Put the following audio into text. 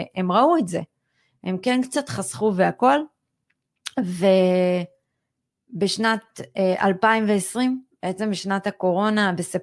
והם ראו את זה. הם כן קצת חסכו והכל. ובשנת 2020, אה, בעצם בשנת הקורונה,